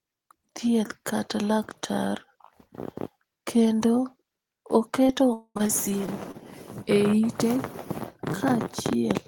thieth kata laktar, kendo oketo masin e ite kachiel